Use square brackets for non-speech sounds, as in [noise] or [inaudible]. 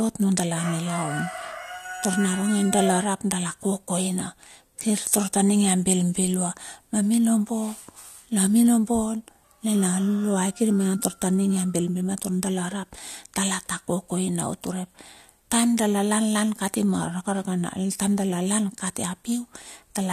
ot nudala nilaun tar naronge, dala rap dala kokoina. Kir tar taning ia bilbilua. na minombo nina luluai kiri maingan taur taning ia bilbilua, imaingan taur dala rap, dala ta kokoina ot urep, taim dala lan [unintelligible] kati apiu, [noise] dala